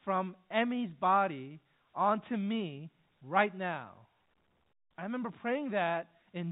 from Emmy's body onto me right now. I remember praying that in